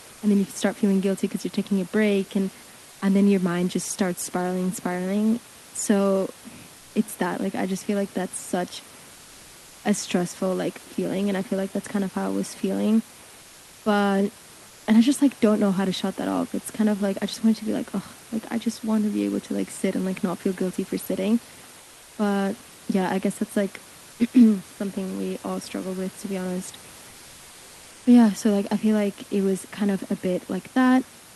and then you start feeling guilty because you're taking a break and and then your mind just starts spiraling spiraling so it's that like i just feel like that's such a stressful like feeling and i feel like that's kind of how i was feeling but and i just like don't know how to shut that off it's kind of like i just wanted to be like oh like i just want to be able to like sit and like not feel guilty for sitting but yeah i guess that's like something we all struggle with to be honest but yeah so like i feel like it was kind of a bit like that